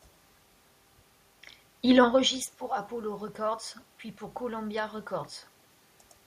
Il enregistre pour Apollo Records, puis pour Columbia Records.